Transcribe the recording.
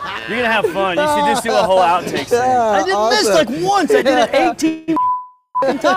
You're going to have fun. You should just do a whole outtakes thing. Yeah, I did awesome. this like once. I did it 18